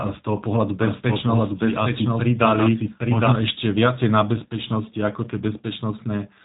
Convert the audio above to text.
z toho pohľadu bezpečnosti asi pridali možno ešte viacej na bezpečnosti ako tie bezpečnostné eh,